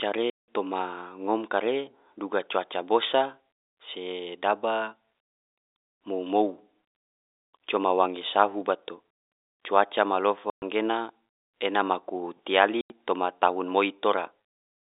re toma ngom kare duga cuaca bosa sedaba mou mou, coma wange sahu bato, cuaca malofo gena ena maku tiali toma tahun moi tora.